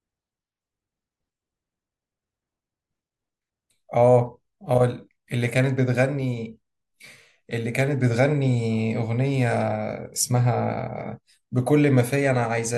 اه اه اللي كانت بتغني اللي كانت بتغني اغنيه اسمها بكل ما فيا انا عايزاك